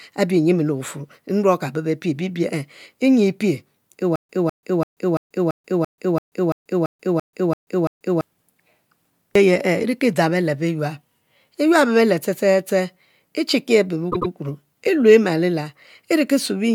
nyem kabo le wufuor bibie e’ nyi e’ pie e'wanuwanu aye e’ riki dzang beleb e'yuab ye bom ste e'chikie abebe kpo e'lue e'ma lilal